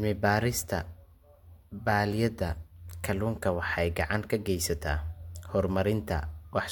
Cilmi-baarista balliyada kalluunka waxay gacan ka geysataa horumarinta